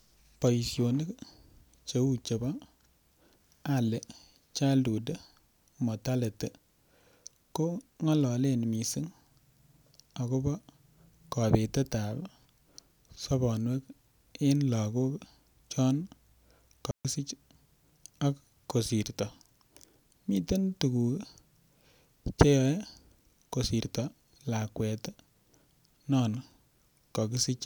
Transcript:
Boisionik cheu chebo Early Childhood Mortality ko ng'ololen missing akobo kobetetab sobonwek en lagok chon kokisich ak kosirto, miten tuguk cheyoe kosirto lakwet non ko kisiche